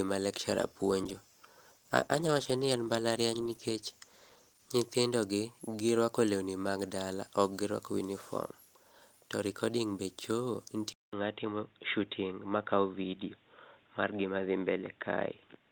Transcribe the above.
gima lecturer puonjo . Anya wacho ni ma en mbalariany nikech nyithindo gi girwako lewni mag dala ok girwako uniform. To recording be choo nitiere ng'ama timo shooting ma kawo video mar gima dhi mbele kae.